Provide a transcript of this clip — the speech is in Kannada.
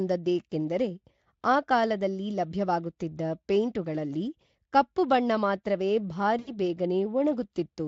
ಹೊರತಂದದ್ದೇಕೆಂದರೆ ಆ ಕಾಲದಲ್ಲಿ ಲಭ್ಯವಾಗುತ್ತಿದ್ದ ಪೈಂಟುಗಳಲ್ಲಿ ಕಪ್ಪು ಬಣ್ಣ ಮಾತ್ರವೇ ಭಾರಿ ಬೇಗನೆ ಒಣಗುತ್ತಿತ್ತು